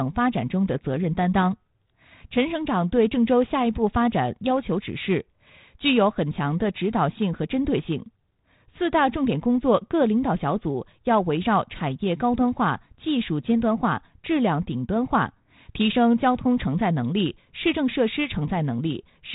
发展中的责任担当。陈省长对郑州下一步发展要求指示，具有很强的指导性和针对性。四大重点工作各领导小组要围绕产业高端化、技术尖端化、质量顶端化，提升交通承载能力、市政设施承载能力、